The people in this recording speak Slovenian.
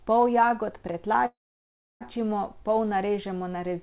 Pol jagod pretlačimo, pol narežemo na